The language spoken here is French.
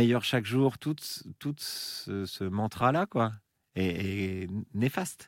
meilleur chaque jour. Tout, ce, mantra-là, quoi, et est néfaste.